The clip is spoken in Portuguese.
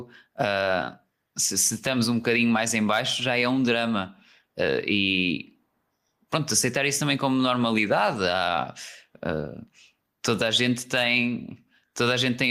Uh, se, se, estamos um bocadinho mais em baixo, já é um drama. Uh, e pronto, aceitar isso também como normalidade. Há, uh, toda a gente tem toda a gente tem